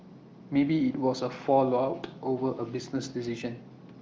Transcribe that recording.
maybe IT was A fallout over A business decision